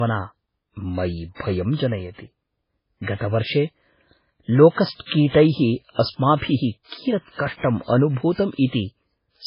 मयि भयं जनयति। गतवर्षे लोकस्ट् कीटैः अस्माभिः कियत् कष्टम् अनुभूतम् इति